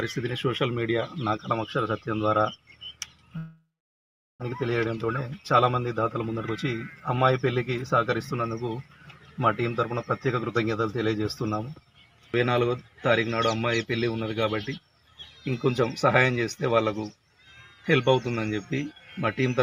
పరిస్థితిని social media నా కలమక్షర సత్యం ద్వారా తెలియడంతోనే చాలామంది దాతలు ముందడుకు వచ్చి అమ్మాయి పెళ్లికి సహకరిస్తున్నందుకు మా టీం తరఫున ప్రత్యేక కృతజ్ఞతలు తెలియజేస్తున్నాము ఇరవై నాలుగో తారీఖు నాడు అమ్మాయి పెళ్ళి ఉన్నది కాబట్టి ఇంకొంచెం సహాయం చేస్తే వాళ్ళకు హెల్ప్ అవుతుందని చెప్పి మా టీం